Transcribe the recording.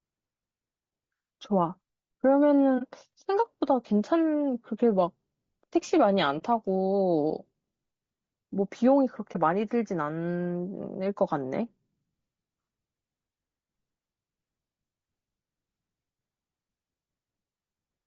좋아. 그러면은 생각보다 괜찮, 그렇게 막 택시 많이 안 타고 뭐 비용이 그렇게 많이 들진 않을 것 같네.